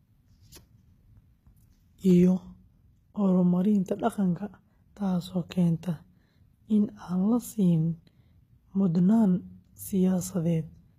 iyo horumarinta dhaqanka, taasoo keentay in aan la siin mudnaan siyaasadeed